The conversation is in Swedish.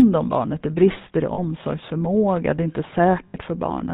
om barnet. Det brister i omsorgsförmåga, det är inte säkert för barnet